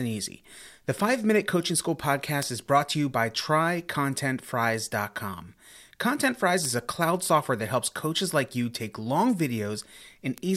and easy. The 5 Minute Coaching School podcast is brought to you by TryContentFries.com. Content Fries is a cloud software that helps coaches like you take long videos and